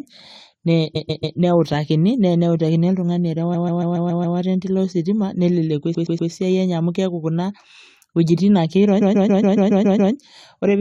neutakini, ne eneutakini oltung'ani erewata entila ositima, neleleku esiai enye amu keeku kuna wuejiting ake irony, ore